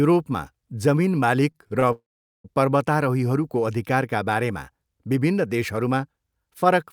युरोपमा, जमिन मालिक र पर्वतारोहीहरूको अधिकारका बारेमा विभिन्न देशहरूमा फरक